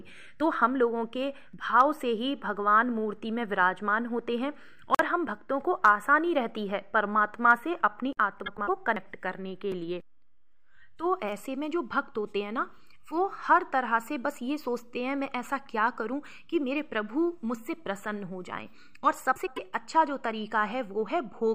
तो हम लोगों के भाव से ही भगवान मूर्ति में विराजमान होते हैं और हम भक्तों को आसानी रहती है परमात्मा से अपनी आत्मा को कनेक्ट करने के लिए तो ऐसे में जो भक्त होते हैं ना वो हर तरह से बस ये सोचते हैं मैं ऐसा क्या करूं कि मेरे प्रभु मुझसे प्रसन्न हो जाएं और सबसे अच्छा जो तरीका है वो है भोग